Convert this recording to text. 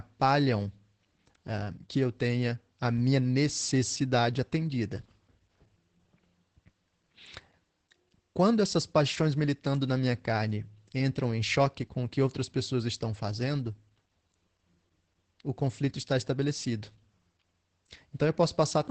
atrapalham uh, que eu tenha a minha necessidade atendida. Quando essas paixões militando na minha carne entram em choque com o que outras pessoas estão fazendo, o conflito está estabelecido. Então eu posso passar para